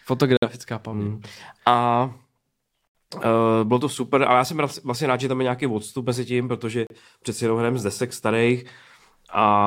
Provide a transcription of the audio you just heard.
Fotografická paměť. Hm. A Uh, bylo to super, ale já jsem vlastně rád, že tam je nějaký odstup mezi tím, protože přeci jenom hrajeme z desek starých